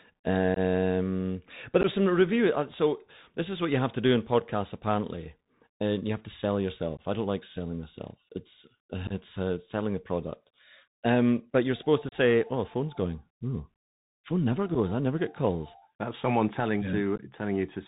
Um, but there's some review. Uh, so this is what you have to do in podcasts, apparently. And uh, you have to sell yourself. I don't like selling myself. It's it's uh, selling a product. Um, but you're supposed to say, "Oh, phone's going. Ooh, phone never goes. I never get calls." That's someone telling yeah. to telling you to